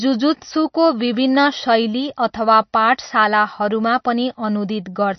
जुजुत्सुको विभिन्न शैली अथवा पाठशालाहरूमा पनि अनुदित